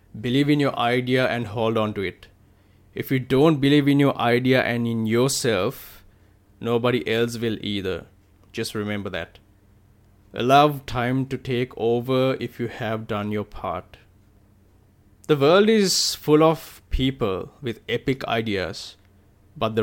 Believe in your idea and hold on to it. If you don't believe in your idea and in yourself, nobody else will either. Just remember that. Allow time to take over if you have done your part. The world is full of people with epic ideas, but the